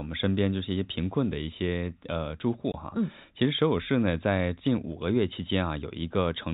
们身边，就是一些贫困的一些呃住户哈。嗯。其实，首尔市呢，在近五个月期间啊，有一个成